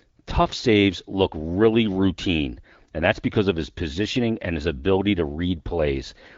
tough saves look really routine and that's because of his positioning and his ability to read plays.